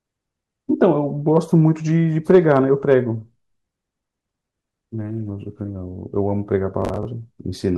Então, eu gosto muito de, de pregar, né? Eu prego, né? Eu, eu- eu amo pregar a palavra, ensinar.